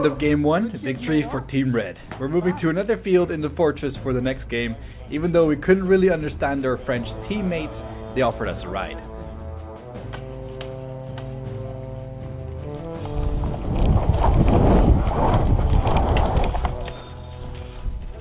of game one, victory for Team Red. We're moving to another field in the fortress for the next game. Even though we couldn't really understand our French teammates, they offered us a ride.